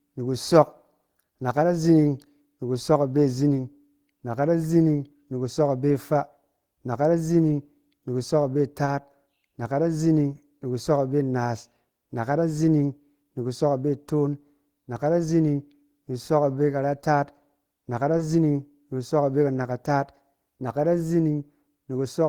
ni kusɔk, anakat azining ni kusɔk abe zining, anakat azining ni kusɔk abe faa, anakat azining ni kusɔk abe taat, anakat azining ni kusɔk abe naas, anakat azining ni kusɔk abe toon, anakat azining ni kusɔk abe karataat, anakat azining ni kusɔk abe kanakataat, anakat azining ni kusɔk